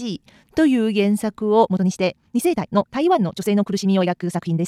事」という原作をもとにして2世帯の台湾の女性の苦しみを描く作品で